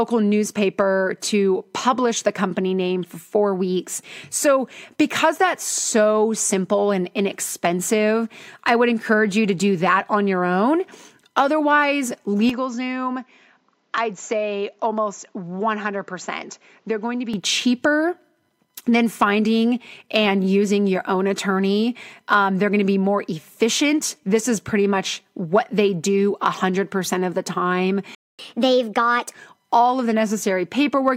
local newspaper to publish the company name for four weeks. So, because that's so simple and inexpensive, I would encourage you to do that on your own. Otherwise, LegalZoom, I'd say almost 100%. They're going to be cheaper then finding and using your own attorney. Um, they're going to be more efficient. This is pretty much what they do 100% of the time. They've got all of the necessary paperwork